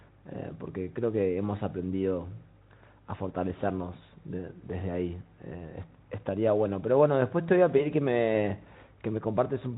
Eh, porque creo que hemos aprendido a fortalecernos de- desde ahí. Eh, est- estaría bueno. Pero bueno, después te voy a pedir que me, que me compartes un